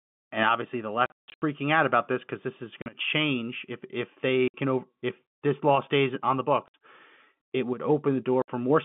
And obviously, the left is freaking out about this because this is going to change if if they can over, if this law stays on the books, it would open the door for more